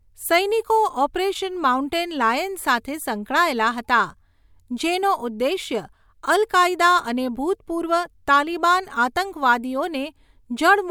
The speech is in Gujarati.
સૈનિકો ઓપરેશન માઉન્ટેન લાયન સાથે સંકળાયેલા હતા, જેનો ઉદ્દેશ્ય અલ કાયદા અને ભૂતપૂર્વ તાલિબાન આતંકવાદીઓને